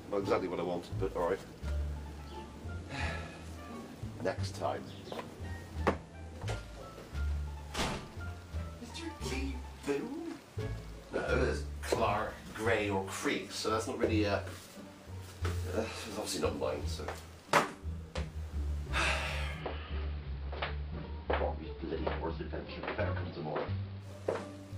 Not exactly what I wanted, but all right. Next time. Mr. G. Boone? No, there's Clark, Grey or Creek, so that's not really, uh, uh it's obviously not mine, so. Bobby, bloody horse adventure, If better come tomorrow.